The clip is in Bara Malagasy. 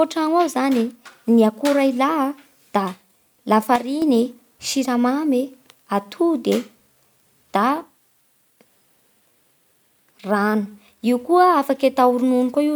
an-tragno ao zany e ny akora ilaa da lafariny e, siramamy e, atody e, da rano. Io koa afaky atao ronono koa io